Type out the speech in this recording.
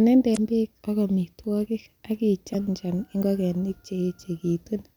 Kenenden beek ak amitwogik, ak ichanchan ingogenik che echekitun.